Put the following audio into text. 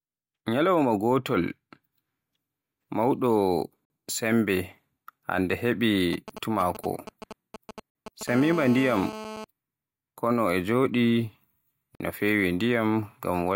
Ñalawma, gootel mawɗo semmbe anndaa ka heɓi tumaako, semmbiima ndiyam kono. O jooɗii no feƴƴi ndiyam ngam